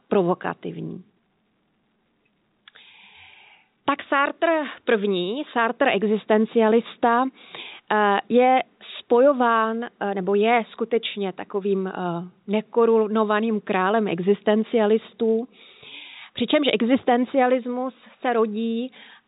provokativní. Tak Sartre první, Sartre existencialista, eh, je spojován, eh, nebo je skutečně takovým nekorunovaným králem existencialistů. Přičemž existencialismus se rodí